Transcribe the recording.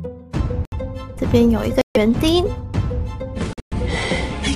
这边有一个园丁。